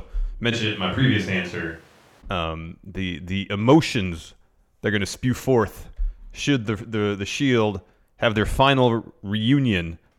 mentioned it in my previous answer, um, the the emotions they're going to spew forth should the, the, the Shield have their final reunion